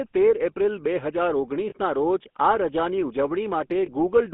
તેર એપ્રિલ બે હજાર ઓગણીસના રોજ આ રજાની ઉજવણી માટે ગૂગલ